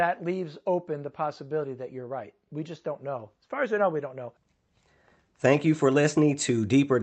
that leaves open the possibility that you're right. We just don't know. As far as I know, we don't know. Thank you for listening to Deeper